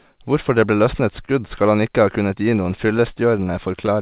Hvorfor det ble løsnet skudd skal han ikke ha kunnet gi noen fyllestgjørende forklaring